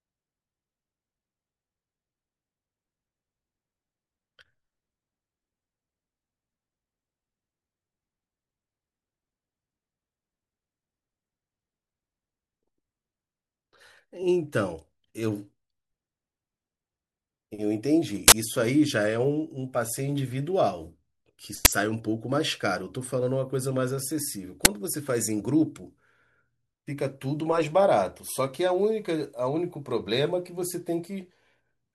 Então, eu, eu entendi. Isso aí já é um, um passeio individual, que sai um pouco mais caro. Eu tô falando uma coisa mais acessível. Quando você faz em grupo, fica tudo mais barato. Só que a única, a único problema é que você tem que